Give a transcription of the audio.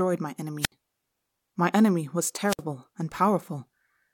my enemy. My enemy was terrible and powerful,